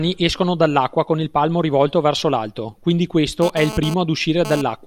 escono dall’acqua con il palmo rivolto verso l’alto, quindi questo è il primo ad uscire dall’acqua.